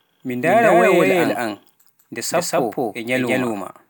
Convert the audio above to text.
Nde noy ndaraata waya telefoŋ maa e nder ñalawma, ko wona?